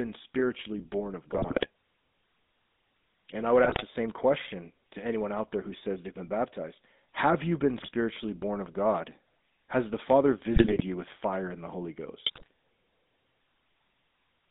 been spiritually born of God? And I would ask the same question to anyone out there who says they've been baptized Have you been spiritually born of God? Has the Father visited you with fire and the Holy Ghost?